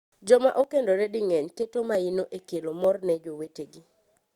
Joma okendore di mang’eny keto maino e kelo mor ne jowetegi.